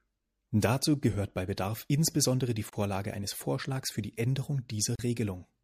Dazu gehört bei Bedarf insbesondere die Vorlage eines Vorschlags für die Änderung dieser Regelung.